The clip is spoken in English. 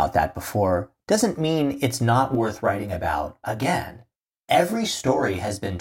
that before doesn't mean it's not worth writing about again. Every story has been